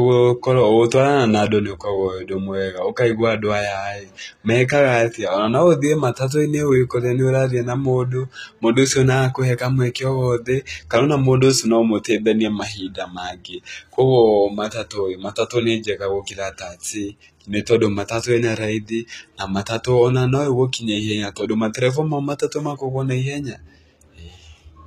gũkorwo, ũtwaranaga na andũ nĩgũkoragwo kwĩ ũndũ mwega, ũkaigua andũ aya-rĩ mekaga atĩa. Ona no ũthiĩ matatũ-inĩ wĩkore nĩ ũraria na mũndũ, mũndũ ũcio nĩarakũhe kamweke o gothe kana ona mũndũ ũcio no mũteithanie mahinda mangĩ. Kũoguo matatũ-ĩ, matatũ nĩ njega gũkĩra taxi nĩ tondũ matatũ ĩna raithi na matatũ ono no ĩgũkinya ihenya tondũ matereba ma matatũ makoragwo na ihenya, ĩĩ.